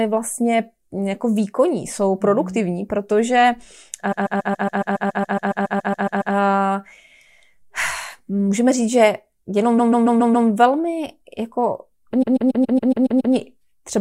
vlastně jako výkonní, jsou mhm. produktivní, protože uh, můžeme říct, že jenom velmi jako oni třeba